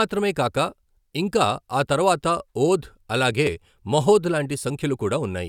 మాత్రమే కాక ఇంకా ఆ తర్వాత ఓధ్ అలాగే మహోధ్ లాంటి సంఖ్యలు కూడా ఉన్నాయి.